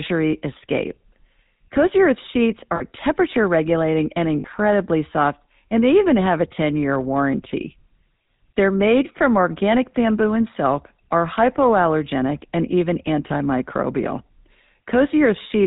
luxury escape. Cozy Earth sheets are temperature regulating and incredibly soft, and they even have a 10 year warranty. They're made from organic bamboo and silk, are hypoallergenic, and even antimicrobial. Cozy Earth sheets